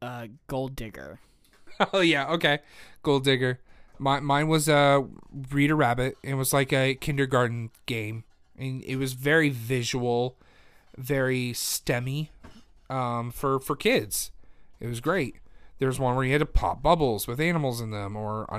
uh, Gold Digger. oh yeah, okay, Gold Digger. My, mine was uh, Reader Rabbit. It was like a kindergarten game, and it was very visual, very STEMmy um, for for kids. It was great. There's one where you had to pop bubbles with animals in them or